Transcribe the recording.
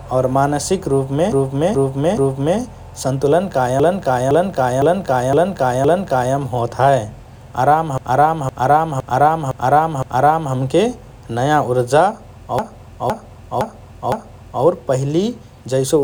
और मानसिक रुपमे सन्तुलन कायम होत हए । आराम हमके नया ऊर्जा और पहिलि जैसो